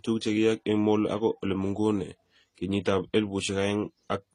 tuguk chegiyeyak eng Molo ako olengumone kenyit elbushek aeng ak